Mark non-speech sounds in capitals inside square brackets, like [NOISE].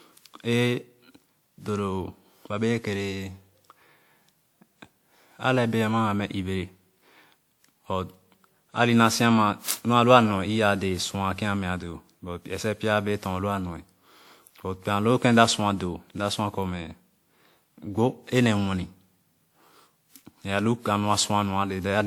èèh ɗòòdòò ba bee Kerɛ a leebee amɛ ibere ani naa si ama mu anu a nue ii āāde [NOISE] sua Keameah doo except pya bee tonloo a nue kpaaloo ken mda sua koor gbo ne nwini mɛ alu Kanu a sua nu ẽẽh ani